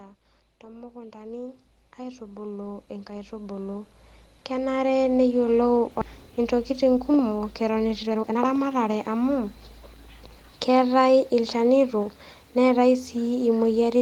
too mukuntani aitubulu inkaitubulu. Kenare neyioulou intokitin kumok eton eitu eiteru ena ramatare amu keatai ilchanito neatai sii imoyaritin